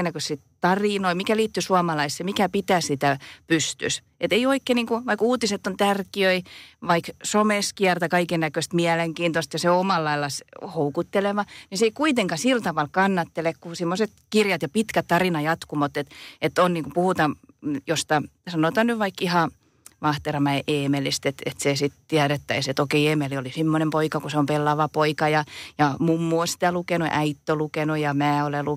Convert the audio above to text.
kaikenlaisia tarinoi, mikä liittyy suomalaisiin, mikä pitää sitä pystys. Et ei oikein, niin kuin, vaikka uutiset on tärkiöi, vaikka somes kiertää kaiken näköistä mielenkiintoista ja se on omalla lailla houkutteleva, niin se ei kuitenkaan sillä tavalla kannattele, kun semmoiset kirjat ja pitkät tarinajatkumot, että et on niin kuin puhutaan josta sanotaan nyt vaikka ihan Vahteramäen Eemelistä, että, että se sitten tiedettäisiin, että okei Eemeli oli semmoinen poika, kun se on pelaava poika ja, ja mummu on sitä lukenut, äitto lukenut ja mä olen